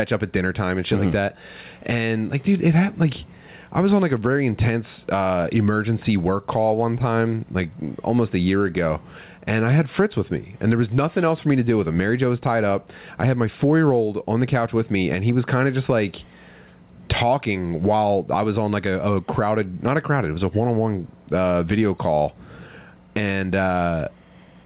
up at dinner time and shit mm-hmm. like that. And like, dude, it had like I was on like a very intense uh, emergency work call one time, like almost a year ago, and I had Fritz with me, and there was nothing else for me to do with him. Mary Jo was tied up. I had my four year old on the couch with me, and he was kind of just like talking while I was on like a, a crowded, not a crowded, it was a one on one video call, and uh,